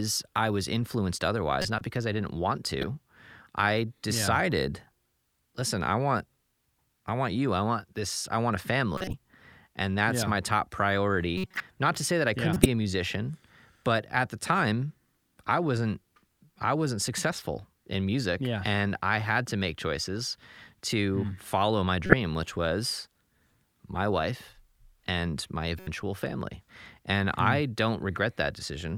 I was influenced otherwise, not because I didn't want to. I decided, yeah. listen, I want, I want you. I want this. I want a family. And that's my top priority. Not to say that I couldn't be a musician, but at the time I wasn't, I wasn't successful in music. Yeah. And I had to make choices to mm. follow my dream, which was my wife and my eventual family. And mm. I don't regret that decision